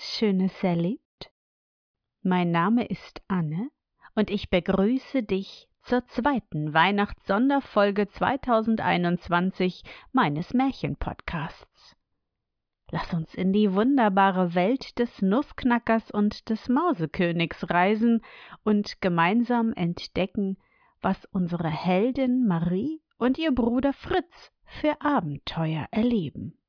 Schönes erlebt? Mein Name ist Anne und ich begrüße dich zur zweiten Weihnachtssonderfolge 2021 meines Märchenpodcasts. Lass uns in die wunderbare Welt des Nussknackers und des Mausekönigs reisen und gemeinsam entdecken, was unsere Heldin Marie und ihr Bruder Fritz für Abenteuer erleben.